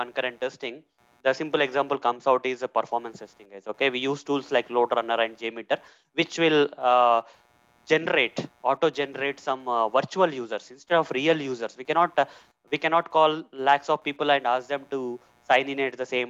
concurrent testing, the simple example comes out is a performance testing guys okay we use tools like LoadRunner and JMeter which will uh, generate auto generate some uh, virtual users instead of real users we cannot uh, we cannot call lakhs of people and ask them to sign in at the same